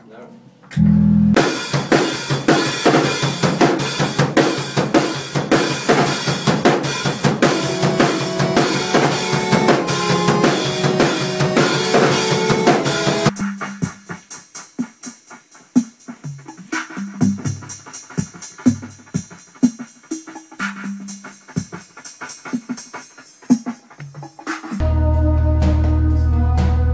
No.